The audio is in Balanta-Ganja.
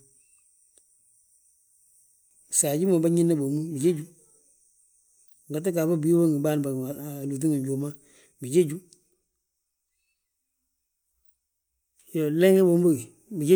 Saaji ma bânñína bommu, bijeju, ngette gaafo bigige ngi bâan bogi alúŧi ngi njuuma, bijeju. Iyoo, leeña bombogi, bijeju,